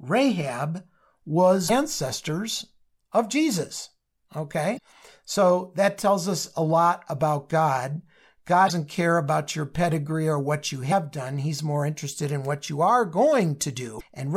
Rahab, was ancestors of Jesus. Okay? So that tells us a lot about God. God doesn't care about your pedigree or what you have done. He's more interested in what you are going to do. And